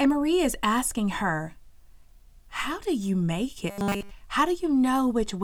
And Marie is asking her how do you make it? Like, how do you know which